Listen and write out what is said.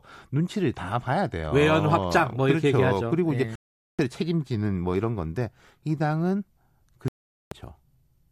눈치를 다 봐야 돼요. 외연 확장 뭐 그렇죠. 이렇게 얘기하죠. 그리고 네. 이제 전체를 책임지는 뭐 이런 건데 이 당은 그렇지가 않죠.